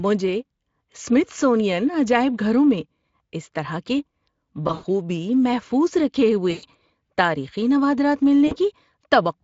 مجھے سمِتھسونین عجائب گھروں میں اس طرح کے بخوبی محفوظ رکھے ہوئے تاریخی نوادرات ملنے کی توقع